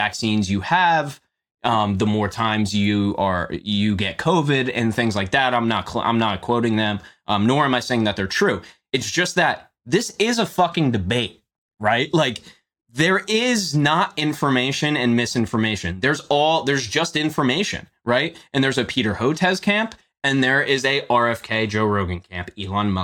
vaccines you have, um, the more times you are you get COVID and things like that. I'm not cl- I'm not quoting them, um, nor am I saying that they're true. It's just that this is a fucking debate, right? Like there is not information and misinformation. There's all there's just information, right? And there's a Peter Hotez camp and there is a RFK Joe Rogan camp, Elon Musk